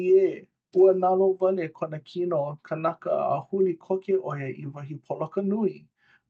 ē! ua nalowale kona kino kanaka a huli koke ʻo ia i wahi poloka nui